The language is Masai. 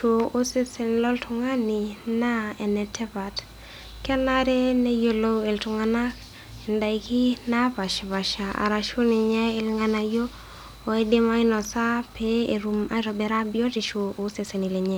osesen loltung'ani naa enetipat. Kenare neyiolou iltung'ana indaiki naapaashipaasha arashu ninye ilng'anayio oidim ainosa pee etum aitobira biotisho oseseni lenye.